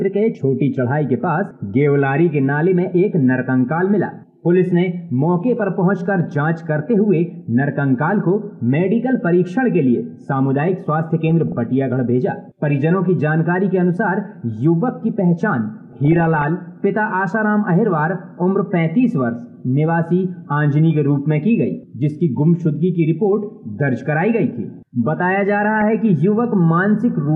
के छोटी चढ़ाई के पास गेवलारी के नाले में एक नरकंकाल मिला पुलिस ने मौके पर पहुंचकर जांच करते हुए नरकंकाल को मेडिकल परीक्षण के लिए सामुदायिक स्वास्थ्य केंद्र बटियागढ़ भेजा परिजनों की जानकारी के अनुसार युवक की पहचान हीरालाल पिता आसाराम अहिरवार उम्र 35 वर्ष निवासी आंजनी के रूप में की गई जिसकी गुमशुदगी की रिपोर्ट दर्ज कराई गई थी बताया जा रहा है कि युवक मानसिक